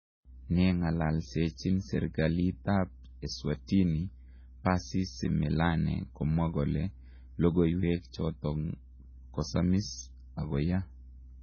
nengalalsechin serigalit ap eSwatini Percy Simelane komwa kole logoiwek chatong �kosamis� ago �ya�